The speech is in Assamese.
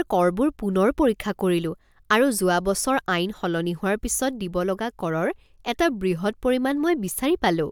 কৰবোৰ পুনৰ পৰীক্ষা কৰিলোঁ আৰু যোৱা বছৰ আইন সলনি হোৱাৰ পিছত দিব লগা কৰৰ এটা বৃহৎ পৰিমাণ মই বিচাৰি পালোঁ৷